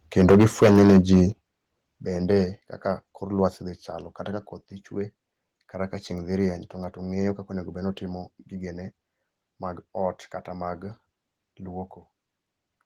Kendo gifwenyone ji bende kaka kor lwasi dhi chalo kata ka koth dhi chwe, kata ka chieng' dhi rieny to ng'ato ng'eyo kaka onego bed notimo gigene mag ot kata mag lwoko.